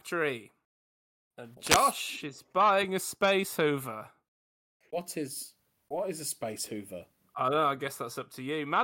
factory. And Josh is buying a space Hoover. What is what is a space Hoover? I don't know, I guess that's up to you. Maddie,